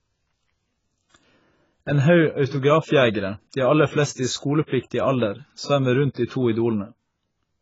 En haug autografjegere, de aller fleste i skolepliktig alder, svermer rundt de to idolene.